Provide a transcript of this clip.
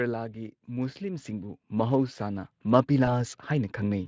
ꯀꯦꯔꯂꯥꯒꯤ ꯃꯨꯁꯂꯤꯝꯁꯤꯡꯕꯨ ꯃꯍꯧꯁꯥꯅ ꯃꯞꯄꯤꯂꯥꯁ ꯍꯥꯏꯅ ꯈꯪꯅꯩ꯫